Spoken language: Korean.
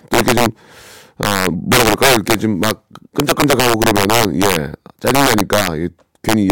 또 이렇게 좀 아, 뭐라 그럴까요? 이렇게 좀 막 끈적끈적하고 그러면은 예, 짜증나니까 예, 괜히